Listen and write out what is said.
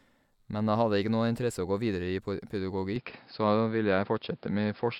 Men jeg hadde ikke noe interesse å gå videre i på pedagogikk, så ville jeg fortsette med